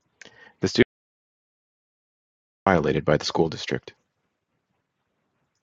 The students violated by the school district.